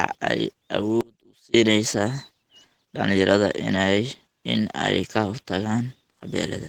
ay awood siinaysaa dhalinyarada in ay ka hortagaan qabyaalada.